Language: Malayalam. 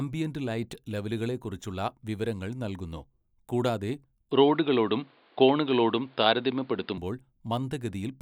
ആംബിയന്റ് ലൈറ്റ് ലെവലുകളെക്കുറിച്ചുള്ള വിവരങ്ങൾ നൽകുന്നു, കൂടാതെ റോഡുകളോടും കോണുകളോടും താരതമ്യപ്പെടുത്തുമ്പോൾ മന്ദഗതിയിൽ